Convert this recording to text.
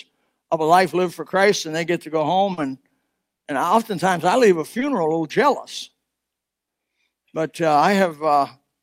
of a life lived for Christ and they get to go home. And, and oftentimes I leave a funeral a little jealous. But uh, I, have, uh,